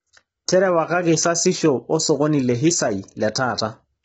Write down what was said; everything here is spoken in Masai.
terewakaki sasisho osokoni le hisai letaata